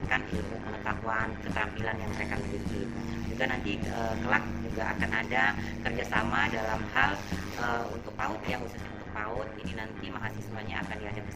ilmu pengetahuan keterampilan yang mereka miliki juga nanti eh, kelak juga akan ada kerjasama dalam hal untuk PAUD yang khususnya PAUD ini nanti mahasiswanya akan diajak ke